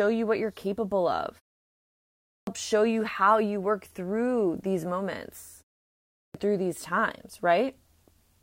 you what you're capable of, help show you how you work through these moments and through these times, right?